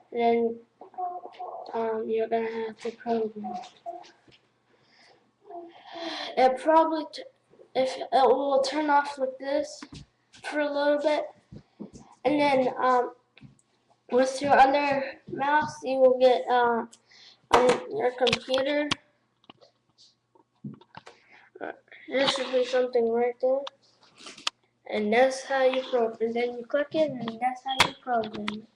then um, you're gonna have to program. It probably, if it will turn off like this for a little bit, and then um, with your other mouse, you will get. Uh, your computer. Uh, this should be something right there. And that's how you program. And then you click it and that's how you program